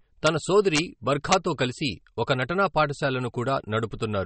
తన సోదరి బర్ఖాతో కలిసి ఒక నటనా పాఠశాలను కూడా నడుపుతున్నారు.